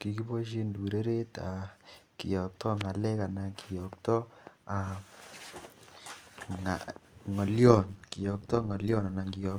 kikiboisien ndureret kiyokto ng'alek anan kiyoktoo nyolyon anan